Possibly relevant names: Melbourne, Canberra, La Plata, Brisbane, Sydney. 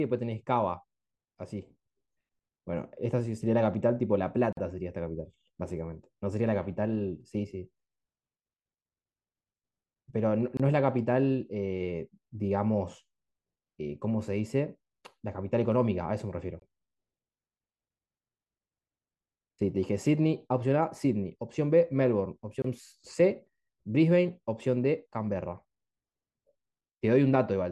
después tenés Cava. Así. Bueno, esta sí sería la capital, tipo La Plata sería esta capital, básicamente. No sería la capital, sí, sí. Pero no, no es la capital, eh, digamos, eh, ¿cómo se dice? La capital económica, a eso me refiero. Sí, te dije Sydney, opción A, Sydney. Opción B, Melbourne. Opción C, Brisbane. Opción D, Canberra. Te doy un dato, igual,